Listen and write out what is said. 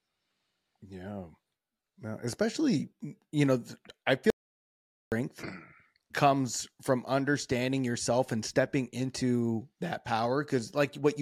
Yeah. Now, especially, you know, I feel strength comes from understanding yourself and stepping into that power. Cause, like what